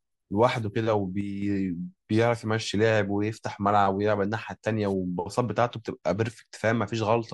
لوحده كده وبي بيعرف يمشي لاعب ويفتح ملعب ويلعب الناحيه التانيه والباصات بتاعته بتبقى بيرفكت فاهم مفيش غلطه